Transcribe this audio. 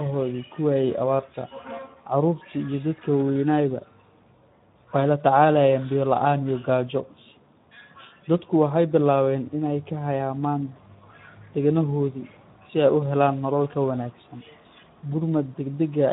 xolohodha kuwaye abarta carurta iyo dadka wa weynyba waxay latacalayan biyo la`an iyo qajo. Dadko waxay bilawen inay kahayman manta dagnohodhi si ay uhelaan nolol ka wangasan. Gudmad dagdag